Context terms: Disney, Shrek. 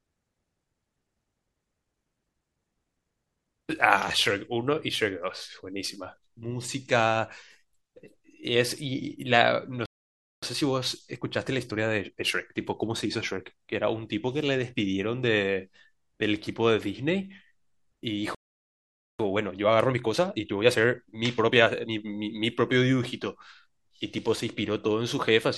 ah, Shrek uno y Shrek 2 buenísima. Música, Y es, y la, no sé si vos escuchaste la historia de, de Shrek, tipo, cómo se hizo Shrek, que era un tipo que le despidieron de, del equipo de Disney y dijo, bueno, yo agarro mis cosas y yo voy a hacer mi, propia, mi, mi, mi propio dibujito. Y tipo, se inspiró todo en su jefe así